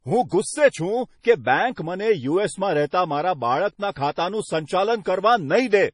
હું ગુસ્સે છું કે બેંક મને યુ.એસ.માં રહેતા મારા બાળકના ખાતાનું સંચાલન કરવા નહીં દે.